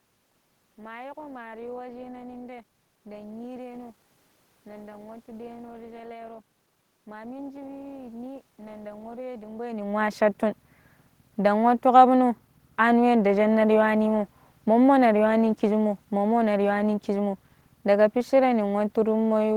ma yiƙo ma 'yu wucina nin te ɗang yire no ne nɗang wattu ɗeno ti shelero ma minji ni nin ɗang waro ya ɗimbai nin wa shattiun ɗand wattu kaɓni ano yaɗɗa shin ne te yu wani mo, mommo nira yuwani kiji mo mommo nira yuwani kijimo daga pitcire nin wattu tummo